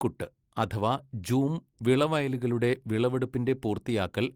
കുട്ട് അഥവാ ജൂം വിളവയലുകളുടെ വിളവെടുപ്പിൻ്റെ പൂർത്തിയാക്കൽ